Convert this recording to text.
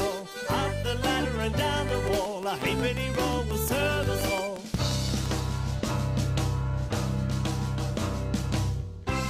all Up the ladder and down the wall A halfpenny roll